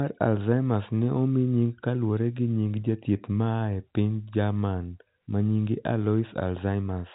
mar 'Alzheimer's' ne omii nying kaluwore gi nying jathieth ma aa piny Jerman ma nyinge Alois Alzheimers